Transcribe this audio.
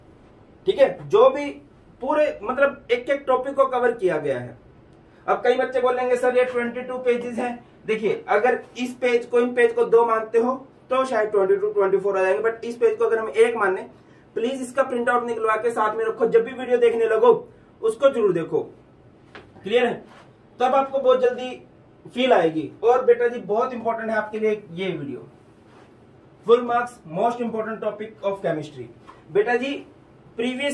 ठीक है जो भी पूरे मतलब एक एक टॉपिक को कवर किया गया है अब कई बच्चे बोलेंगे सर ये ट्वेंटी टू पेजेस है देखिए अगर इस पेज को इन पेज को दो मानते हो तो शायद ट्वेंटी टू ट्वेंटी फोर आ जाएंगे बट इस पेज को अगर हम एक माने प्लीज इसका प्रिंट आउट निकलवा के साथ में रखो जब भी वीडियो देखने लगो उसको जरूर देखो क्लियर है तब आपको बहुत जल्दी फील आएगी और बेटा जी बहुत इंपॉर्टेंट है आपके लिए ये video full marks most important topic of chemistry बेटा जी प्रीवियस